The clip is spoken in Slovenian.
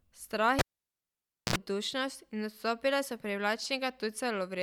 Strah velikodušnost in odstopile so privlačnega tujca